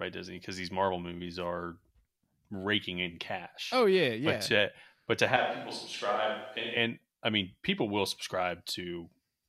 by Disney because these Marvel movies are raking in cash. Oh yeah, yeah. But to, but to have people subscribe and, and I mean, people will subscribe to